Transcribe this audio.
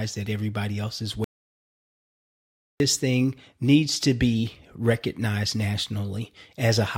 eyes that everybody else is waking this thing needs to be recognized nationally as a